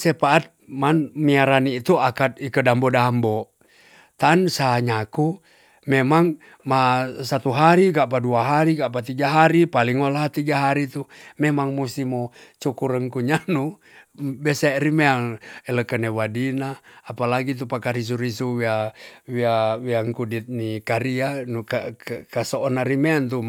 se paat man niara nitu akat ikedambo dambo tan sa nyaku memang ma satu hari kapa dua hari kapa tiga hari palingo lat tiga hari tu memang musi mo cukuren ku nyano bese rimea elekene wadina apalagi tu paka risu risu wea- wea- wea kudit ni karia nu ka ke kasoon na remean tu